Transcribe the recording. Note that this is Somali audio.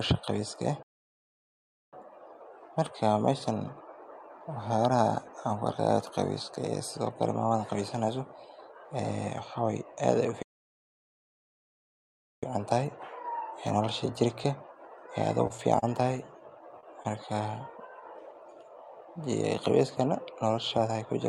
howsha qabeeska, sido kale maamada qabeysaneyso aad ayeey ufican tahay, noloshada ayeey ku